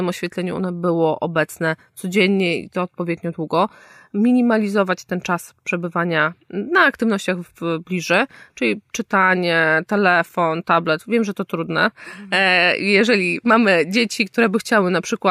oświetleniu one było obecne codziennie i to odpowiednio długo minimalizować ten czas przebywania na aktywnościach w czyli czytanie, telefon, tablet. Wiem, że to trudne. Mhm. E, jeżeli mamy dzieci, które by chciały na przykład,